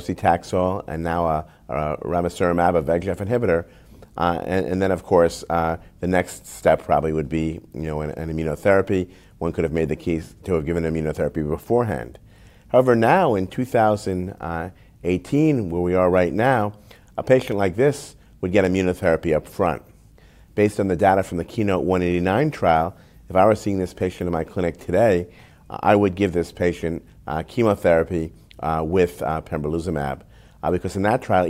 docetaxel and now a, a ramucirumab, a VEGF inhibitor. Uh, and, and, then, of course, uh, the next step probably would be, you know, an, an immunotherapy. One could have made the case to have given immunotherapy beforehand. However, now in 2018, uh, where we are right now, a patient like this would get immunotherapy up front. Based on the data from the KEYNOTE-189 trial, if I were seeing this patient in my clinic today, uh, I would give this patient uh, chemotherapy uh, with uh, pembrolizumab. Uh, because in that trial,